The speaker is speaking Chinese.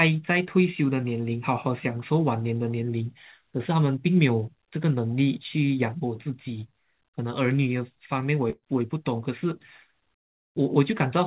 该在退休的年龄好好享受晚年的年龄，可是他们并没有这个能力去养活自己，可能儿女的方面我也我也不懂，可是。我我就感到